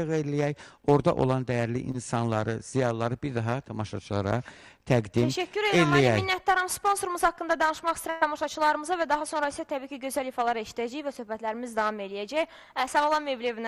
eləyək, orada olan dəyərli insanları, ziyalıları bir daha tamaşaçılara təqdim Təşəkkür eləyək. Təşəkkür edirəm, minnətdaram. Sponsorumuz haqqında danışmaq istəyirəm tamaşaçılarımıza və daha sonra isə təbii ki, gözəl ifalar eşidəcəyik və söhbətlərimiz davam eləyəcək. Səvalan Mevlevindən